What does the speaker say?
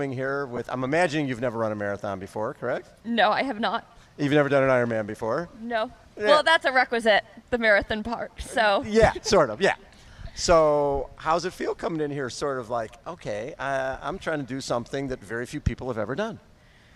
here with. I'm imagining you've never run a marathon before, correct? No, I have not. You've never done an Ironman before? No. Well, that's a requisite, the marathon part. So yeah, sort of, yeah. So how's it feel coming in here? Sort of like, okay, uh, I'm trying to do something that very few people have ever done.